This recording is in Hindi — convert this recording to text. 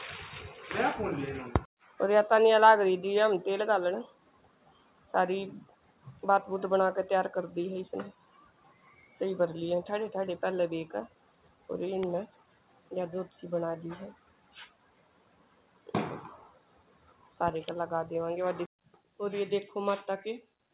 और या तानिया लाग रही दी हम तेल डालना सारी बात बुत बना कर तैयार कर दी है इसने सही भर लिए ठाडे ठाडे पहले बेकर और इनमें या जोत सी बना दी है सारे का लगा देवे और और ये देखो माता के